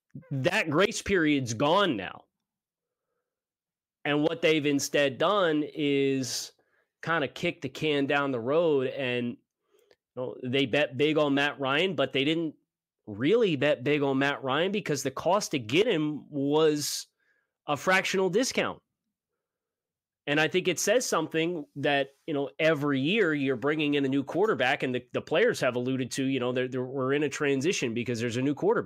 that grace period's gone now. And what they've instead done is kind of kick the can down the road and you know, they bet big on Matt Ryan, but they didn't really bet big on Matt Ryan because the cost to get him was a fractional discount. And I think it says something that, you know, every year you're bringing in a new quarterback, and the, the players have alluded to, you know, they're, they're, we're in a transition because there's a new quarterback.